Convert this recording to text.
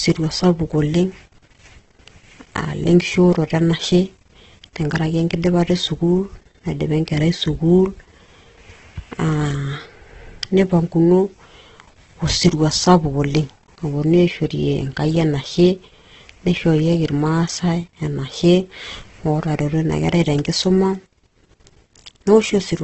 osirua sapuk oleng lenkishooroto enashe tenkaraki ekidipata e sukuul naidipa enkerai sukuul aa nipanguni osirua sapuk oleng oponunui aishorie Enkai enashe nishorieki irmaasay enashe ootareto ina kerai tenkisuma newoshi osirua